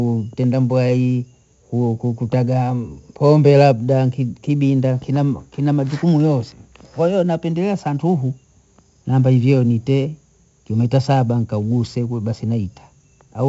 kutenda mbwai, kutaga pombe labda, kibinda kina majukumu yose, kwa hiyo napendelea santuhu, namba hivyo nitee kimwita saba nkagusegu basi naita, au